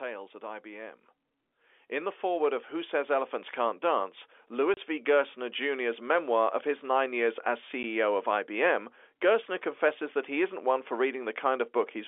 tales at IBM. In the foreword of Who Says Elephants Can't Dance, Louis V. Gerstner Jr.'s memoir of his nine years as CEO of IBM, Gerstner confesses that he isn't one for reading the kind of book he's